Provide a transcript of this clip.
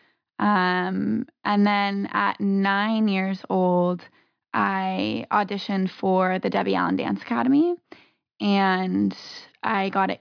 um, and then at nine years old, I auditioned for the Debbie Allen Dance Academy and I got